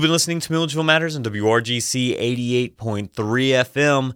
been listening to Milledgeville Matters on WRGC 88.3 FM.